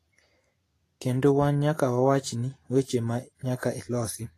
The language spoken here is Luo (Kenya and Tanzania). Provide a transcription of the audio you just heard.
Kendo wan nyaka wawachni weche ma nyaka ilosi.